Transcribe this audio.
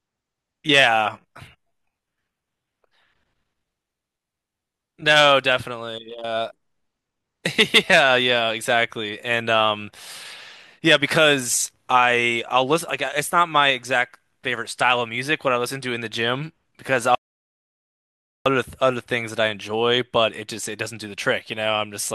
Yeah. No, definitely. Yeah. Yeah, yeah, exactly. And um Yeah, because I I'll listen like it's not my exact favorite style of music what I listen to in the gym because I'll other other things that I enjoy, but it just it doesn't do the trick, you know. I'm just